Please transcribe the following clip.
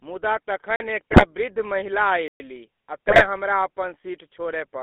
मुदा तखन एकटा वृद्ध महिला अयलीह तेँ हमरा अपन सीट छोड़य